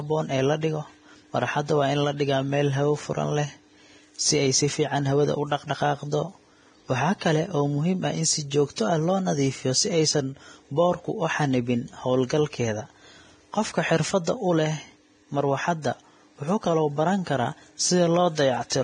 habboon ee la dhigo. Marawaxadda waa in la dhigaa meel hawo furan leh, si ay si fiican hawada u dhaqaaqdo. Waxaa kale oo muhiim ah in si joogto ah loo nadiifiyo si aysan boodhku u xannibin hawlgalkeeda. Qofka xirfad u leh marawaxaddu wuxuu kaloo baran karaa sida loo dayactiro